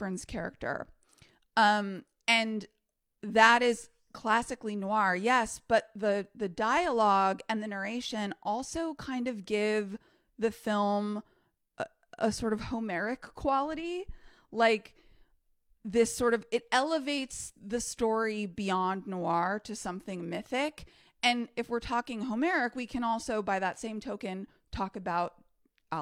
character. Um, and that is classically noir, yes, but the the dialogue and the narration also kind of give the film a, a sort of Homeric quality, like this sort of it elevates the story beyond noir to something mythic. And if we're talking Homeric, we can also, by that same token, talk about